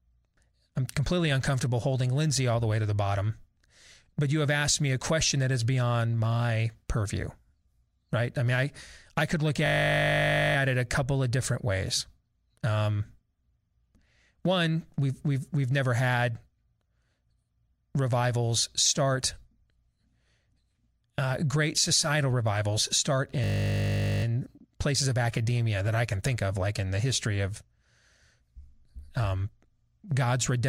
I'm completely uncomfortable holding Lindsay all the way to the bottom, but you have asked me a question that is beyond my purview, right? I mean, I I could look at it a couple of different ways. Um, one, we've we've we've never had revivals start. Uh, great societal revivals start in places of academia that I can think of, like in the history of um, God's